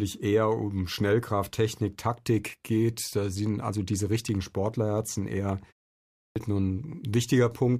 eher um Schnellkraft, Technik, Taktik geht. Da sind also diese richtigen Sportlerherzen eher selten. Und ein wichtiger Punkt